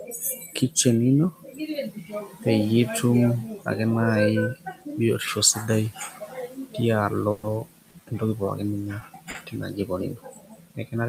kitchen ino, peyie itum ake nai biotisho sidai tialo entoki pookin ninyor tina jikoni ino. Ekenare pa